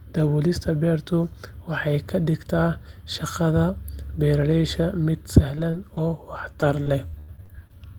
daboolida beertu waxay ka dhigtaa shaqada beerashada mid sahlan oo waxtar leh,